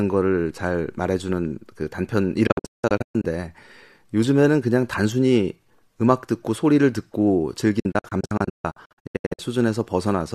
거를 잘 말해주는 그 단편이라고 생각을 하는데 요즘에는 그냥 단순히 음악 듣고 소리를 듣고 즐긴다, 감상한다, 예, 수준에서 벗어나서